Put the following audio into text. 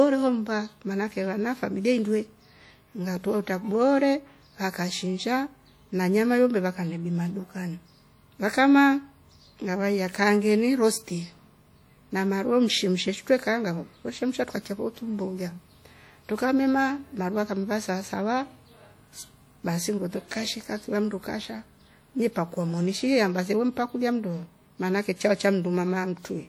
kiboora ho mmba manake na familia hi nndwe ngatrota kibooro vakashinsha na nyama ya umbe vakame bima dukani, vaka maa ngavaiya kaangeni rosti na maru oh mshemshe trukaikya fo kimmbo lya trukamme maa navo vakamme va sava sava baasi nndo kilya kikasha kila mnndu kasha ne pakua moni shi iyamba se we mpakulia mmndu fo manake chao cha mmndu mama mtwre